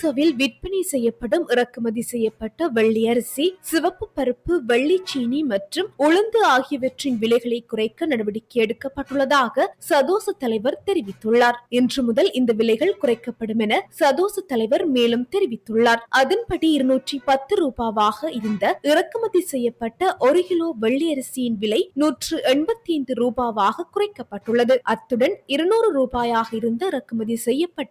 விற்பனை செய்யப்படும் இறக்குமதி செய்யப்பட்ட வெள்ளி அரிசி சிவப்பு பருப்பு வெள்ளி சீனி மற்றும் உளுந்து ஆகியவற்றின் விலைகளை குறைக்க நடவடிக்கை எடுக்கப்பட்டுள்ளதாக சதோச தலைவர் தெரிவித்துள்ளார் இன்று முதல் இந்த விலைகள் குறைக்கப்படும் என சதோச தலைவர் மேலும் தெரிவித்துள்ளார் அதன்படி இருநூற்றி பத்து ரூபாவாக இருந்த இறக்குமதி செய்யப்பட்ட ஒரு கிலோ வெள்ளி அரிசியின் விலை நூற்று எண்பத்தி ஐந்து ரூபாவாக குறைக்கப்பட்டுள்ளது அத்துடன் இருநூறு ரூபாயாக இருந்த இறக்குமதி செய்யப்பட்ட